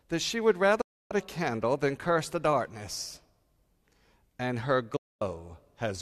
that she would rather a candle than curse the darkness and her glow has